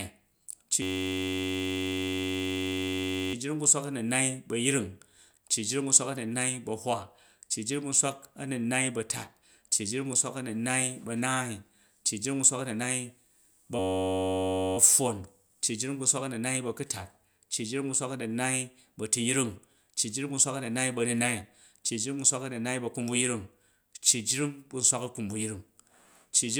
cci jring bu̱ nswak a̱nunai bu̱ a̱yring, cci jring bu̱ nswak a̱nunai bu̱ a̱hwa, cci jring bu̱ nswak a̱nunai bu̱ a̱tat, cci jring bu̱ nswak a̱nunai bu̱ anaai, cci jring bu̱ nswak a̱nunai bu̱ apffon, cci jring bu̱ nswak a̱nunai bu̱ akutat, cci jring bu̱ nswak a̱nunai bu̱ atuyring, cci jring bu̱ nswak a̱nunai bu̱ anunai, cci jring bu̱ nswak a̱nunai bu̱ akunbvuyring, cci jrin akunbvuyring, cci